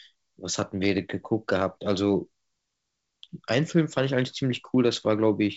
Was hatten wir denn geguckt gehabt? Also, einen Film fand ich eigentlich ziemlich cool. Das war, glaube ich,